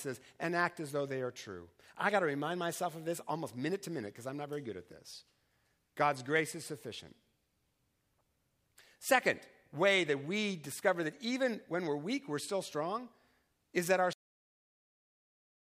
and act as though they are true. I got to remind myself of this almost minute to minute because I'm not very good at this. God's grace is sufficient. Second way that we discover that even when we're weak, we're still strong is that our